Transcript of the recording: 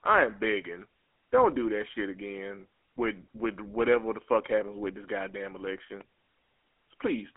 I am begging. Don't do that shit again with with whatever the fuck happens with this goddamn election. Please